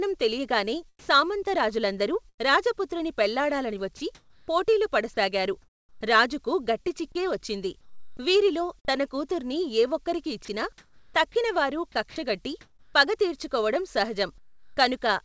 తెలియగానే, సామంత రాజులందరూ, రాజపుత్రిని పెళ్ళాడాలని వచ్చి, పోటీలుపడసాగారు, రాజుకు, గట్టి చిక్కే వచ్చింది, వీరిలో, తన కూతుర్ని ఏ ఒకరికి ఇచ్చినా, తక్కిన వారు, కక్షగట్టి, పగతీర్చుకోవడం సహజం, కనుక,